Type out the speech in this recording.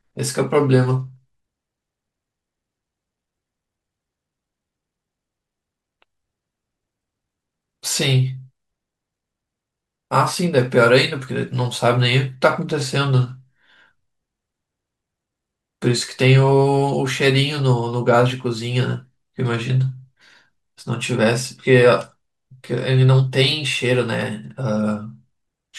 Esse que é o problema. Sim. Ah, sim, daí é pior ainda, porque tu não sabe nem o que tá acontecendo. né? Por isso que tem o, o cheirinho no, no gás de cozinha, né? Imagina, se não tivesse, porque, porque ele não tem cheiro, né? Ah,